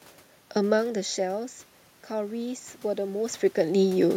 among the shells cowries were the most frequently used